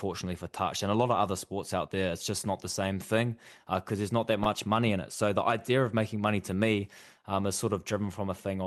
unfortunately for touch and a lot of other sports out there, it's just not the same thing because uh, there's not that much money in it. So the idea of making money to me um, is sort of driven from a thing